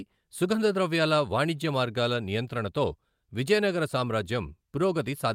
సుగంధ ద్రవ్యాల వాణిిజ్య మార్గాల నియంత్రణతో విజయనగర సామ్రాజ్యం పురోగతి